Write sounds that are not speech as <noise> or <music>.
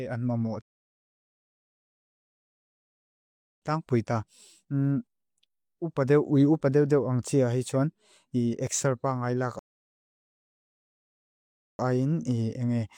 anom maa moa. Atang puita. <hesitation> Uipadeu deo ang tsi ahitsoan, ekser pa ngay lak ayin,